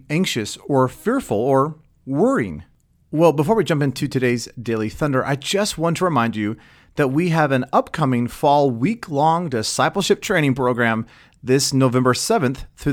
anxious or fearful or worrying. Well, before we jump into today's Daily Thunder, I just want to remind you that we have an upcoming fall week long discipleship training program this November 7th through